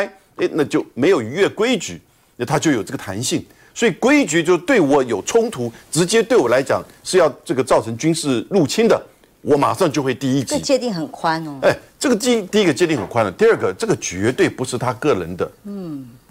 诶，那就没有逾越规矩，那它就有这个弹性。所以规矩就对我有冲突，直接对我来讲是要这个造成军事入侵的。我马上就会第一级，这界定很宽哦。哎，这个第第一个界定很宽了，第二个这个绝对不是他个人的。嗯，